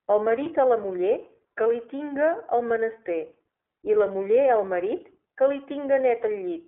El marit a la muller, que li tinga el menester; i la muller al marit, que li tinga net el llit.